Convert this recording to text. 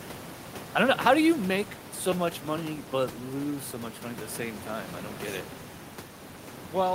I don't know. How do you make so much money but lose so much money at the same time? I don't get it. Well,